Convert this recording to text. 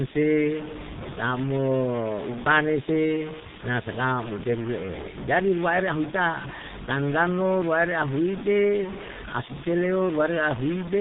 se tam mo utane se, na saka muteru le'e. Jadi luaere ahuita, tandano luaere ahuite, asiteleo luere ahuite,